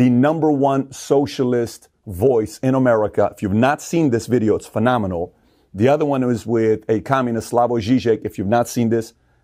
the number one socialist voice in America. If you've not seen this video, it's phenomenal. The other one is with a communist, Slavoj Žižek. If you've not seen this,